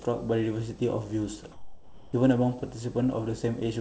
struck by the diversity of views even among participants of the same age